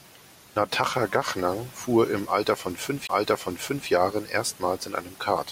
Natacha Gachnang fuhr im Alter von fünf Jahren erstmals in einem Kart.